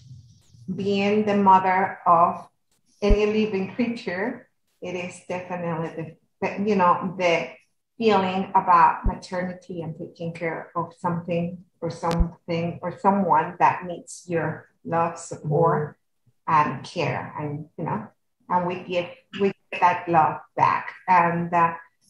being the mother of any living creature, it is definitely the, you know, the feeling about maternity and taking care of something or something or someone that needs your love, support, and care, and you know, and we give we get that love back, and uh,